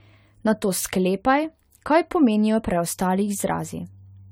Nato sklepaj, kaj pomenijo preostali izrazi.